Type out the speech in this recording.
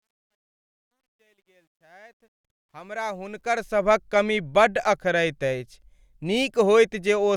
भाय बहिन दूर चलि गेल छथि हमरा हुनकरसभक कमी बड्ड अखरैत अछि। नीक होइत जे